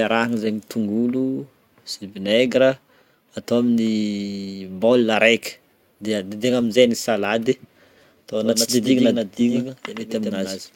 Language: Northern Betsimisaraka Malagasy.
amperahagna zegny tognolo, sy vinaigre a ato amin'ny baolina araika de didina amize ny salady ato na didigna na tsy didigna de mety aby de mety amin'azy,